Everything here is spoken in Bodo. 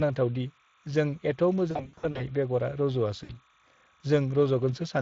दुखुनांथाव दि जों एथ' मोजां फोनाय बेगरा रज'आसै, जों रज'गोनसो